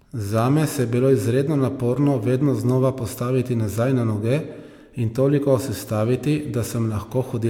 Zame se je bilo izredno naporno vedno znova postaviti nazaj na noge in toliko sestaviti, da sem lahko hodila